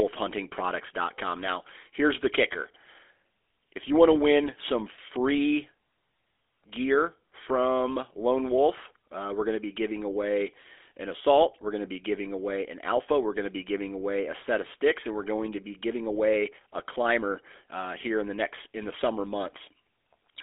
lonewolfhuntingproducts.com. Now, here's the kicker if you want to win some free gear from Lone Wolf, uh, we're going to be giving away an assault, we're going to be giving away an alpha, we're going to be giving away a set of sticks, and we're going to be giving away a climber uh, here in the next in the summer months.